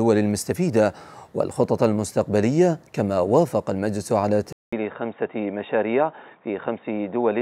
الدول المستفيدة والخطط المستقبلية كما وافق المجلس على تمويل خمسة مشاريع في خمس دول